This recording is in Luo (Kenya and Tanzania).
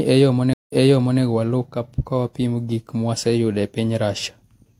e yo monego waluw ka wapimo gik mwaseyudo e piny Russia.